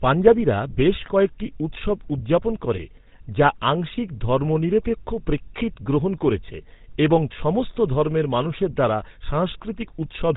পঞ্জাবিরা বেশ কয়েকটি উৎসব উদযাপন করে, যা আংশিক ধর্মনিরপেক্ষ প্রেক্ষিত গ্রহণ করেছে এবং সমস্ত ধর্মের মানুষের দ্বারা সাংস্কৃতিক উৎসব